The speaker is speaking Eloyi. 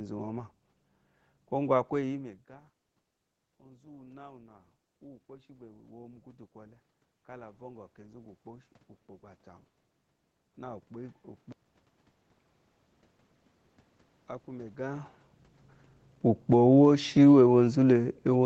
kenzu ŋɔ àwù. Kwuwó ŋgwù a kwu éyi yí, mɛ̀gáá, onzu úwunáwunà, úwù ùkpò shí gbà è wo wu mu kwúdù kwɔlɛ, káa la vɔ́ŋgɔ̀ kenzu úŋgà ùkpò gba a tà wu. a kwu mɛ̀gáá ùkpò úwóshí úwù e wo nzú le, e wo nzú